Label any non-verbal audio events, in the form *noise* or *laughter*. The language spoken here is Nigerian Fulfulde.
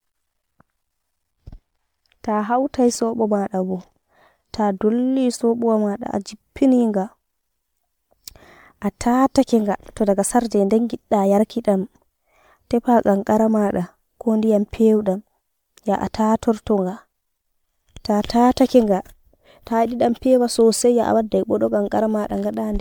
*noise* Ta hautai sobo maɗa bo, to dolli sobowa maɗa a jippiniga, a taatakega, to daga sarɗe ɗen ngiɗɗa yarki ɗam tefa kankara maɗa, *noise* ko ndiyam pew dam, ya a taatortoga, ta taatakega, tayidi dam hewa sosai ya a waɗɗai boɗo kankara mada ngada